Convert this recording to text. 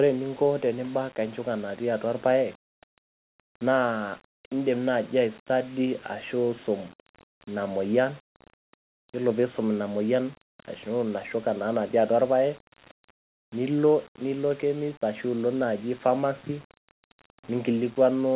Ore eninko tenibak enchuka natii atua ilpaek naa idim naaji ai study ashu isum ina moyian. Yiolo pee isum ina moyian ashu ina shuka naa natii atua ilpaek, nilo nilo chemist ashu ilo naaji pharmacy ninkilikuanu